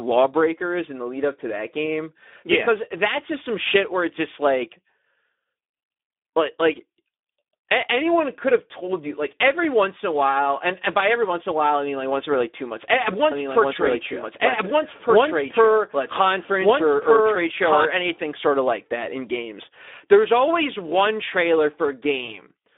lawbreakers in the lead up to that game because yeah. that's just some shit where it's just like like like a- anyone could have told you like every once in a while and, and by every once in a while i mean like once every like two months a- once per trade show let's say once per conference or, or trade show or anything sort of like that in games there's always one trailer for a game